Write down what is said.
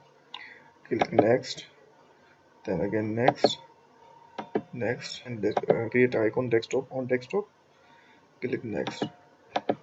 click next then again next next and uh, create icon desktop on desktop click next